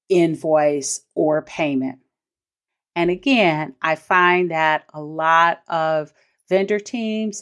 invoice, or payment. And again, I find that a lot of vendor teams